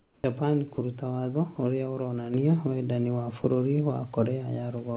Japan kuruta watho ũria uronania wendani wa bũrũri wa Korea ya rũgongo